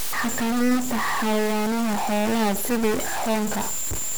Xakamaynta xayawaanada xoolaha sida xoonka.